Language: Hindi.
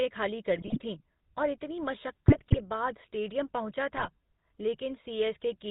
खाली कर दी थीं और इतनी मशक्कत के बाद स्टेडियम पहुंचा था, लेकिन सी.एस.के. की